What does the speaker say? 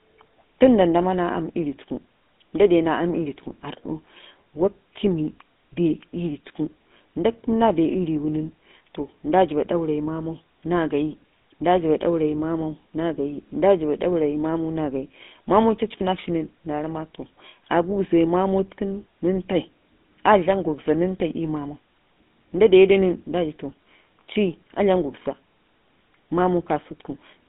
tunda nda mana aam ii rii tuku nda de naa aam ii rii tuku ardi wa kami bee ii rii tuku nda kəmna bee ii rii wu nən to nda dibba ɗaune mamau na gayi nda dibba daure mamau na gayi nda dibba daure mamau na gayi mamu cacepi nakshi nən nda ramau ma to aa gugza mamau tuku nən tai, a dlam gugzanem tai ii mamau nda dedu nən to ci a dlam gugza ii mamau ka sutuku